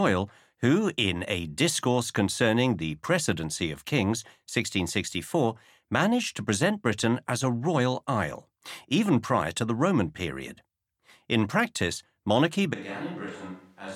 royal, who, in a discourse concerning the precedency of kings, 1664, managed to present Britain as a royal isle, even prior to the Roman period. In practice, monarchy began in Britain as